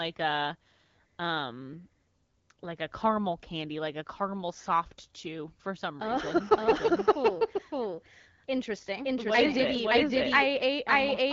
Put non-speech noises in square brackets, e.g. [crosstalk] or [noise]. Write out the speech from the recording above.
like a, um, like a caramel candy, like a caramel soft chew. For some reason. [laughs] Interesting. What I did it? eat I ate a,